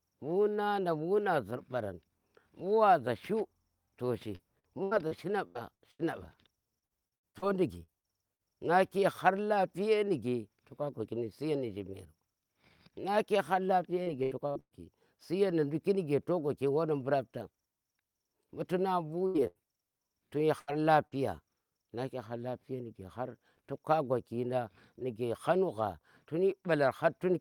bu̱ nanda bu na ziir ɓaran bu̱ waza shu̱ to shi bu̱ wa za shina ɓa shina ba toh digi na gha, nake har lafiye to ka gwoki siyen ni jimero nake har lapiya ni to ka gwoki suyen ni nduki nuge to ka gwaki wor nu bu̱ rapta bu̱ tuna bu̱ yan tunyi har lafiya, nake har lafiya nike to ka gwaki da har tu hagha tun yi ɓalar har tunyi